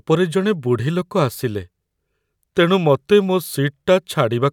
ତା'ପରେ ଜଣେ ବୁଢ଼ୀ ଲୋକ ଆସିଲେ, ତେଣୁ ମତେ ମୋ' ସିଟ୍‌ଟା ଛାଡ଼ିବାକୁ